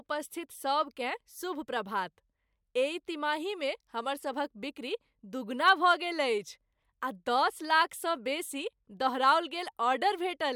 उपस्थित सभकेँ शुभ प्रभात। एहि तिमाहीमे हमर सभक बिक्री दूगुना भऽ गेल अछि आ दस लाखसँ बेसी दोहराओल गेल ऑर्डर भेटल